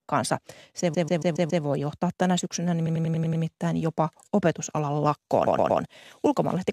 palkkaansa. Se voi johtaa tänä syksynä nimittäin jopa opetusalan lakkoon. Ulkomaanlehtikatsauksen